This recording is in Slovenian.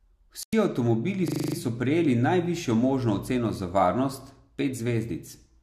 Vsi avtomobili so prejeli najvišjo možno oceno za varnost, pet zvezdic.